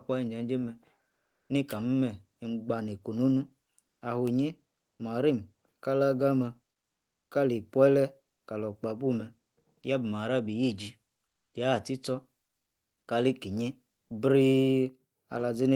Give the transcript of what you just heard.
kwa ayi injajei meb nika meh-mehi gba-neiko'h noh, nuh, afiringi marino, Kala agama, kali ipuole, kalor okpabu meh, yabi marror abs yi-ji, yah tchi-tchor kali ikinyi briii, alazini-ni